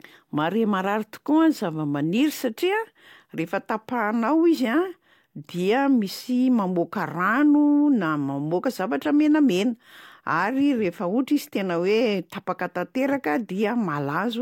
Mahare marary tokoa ny zava-maniry satria rehefa tapahanao izy a dia misy mamoaka rano na mamoaka zavatra menamena, ary rehefa ohatra izy tena hoe tapaka tanteraka dia malaza